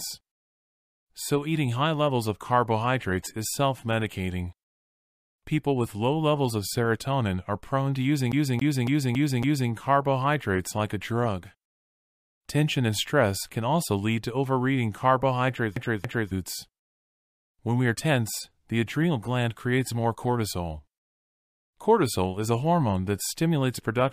So eating high levels of carbohydrates is self-medicating people with low levels of serotonin are prone to using carbohydrates like a drug. Tension and stress can also lead to overeating carbohydrate-laden foods. When we are tense, the adrenal gland creates more cortisol. Cortisol is a hormone that stimulates production